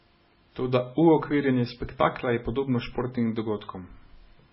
Toda uokvirjanje spektakla je podobno športnim dogodkom.